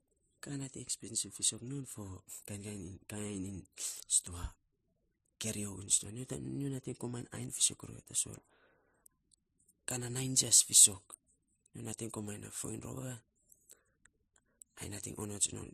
Ka nating expensiv fiisok non fo kainy ainy iny stoa. Kerio iiny stoa. Nyo nating komainy ainy fiisok rou ya, tasol ka na nainy jias fiisok. Nyo nating komainy nat foing rou ya, ai nating onots non